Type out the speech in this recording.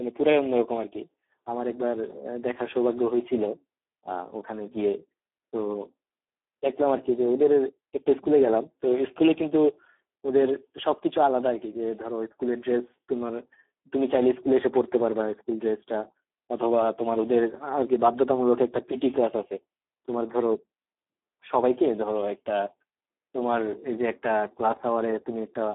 মানে পুরাই অন্যরকম আর কি আমার একবার আহ, দেখার সৌভাগ্য হয়েছিল আহ ওখানে গিয়ে তো দেখলাম আর কি যে ওদের একটা স্কুলে গেলাম তো স্কুলে কিন্তু ওদের সবকিছু আলাদা আর কি যে ধরো স্কুলের ড্রেস তোমার তুমি চাইলে স্কুলে এসে পড়তে পারবা স্কুল ড্রেসটা অথবা তোমার ওদের আর কি বাধ্যতামূলক একটা পিটি ক্লাস আছে তোমার ধরো সবাইকে ধরো একটা তোমার এই যে একটা ক্লাস আওয়ারে তুমি একটা